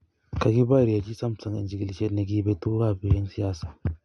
kakiparieji samsung en chikilisiet ne kibee tuguk ab pik en siasa